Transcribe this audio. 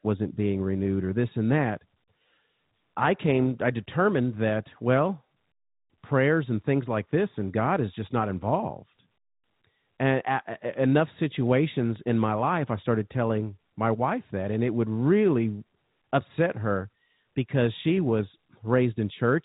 wasn't being renewed or this and that i came i determined that well prayers and things like this and god is just not involved and enough situations in my life i started telling my wife that and it would really upset her because she was raised in church